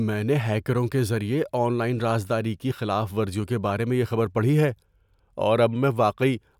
‏میں نے ہیکروں کے ذریعے آن لائن رازداری کی خلاف ورزیوں کے بارے میں یہ خبر پڑھی ہے، اور اب میں واقعی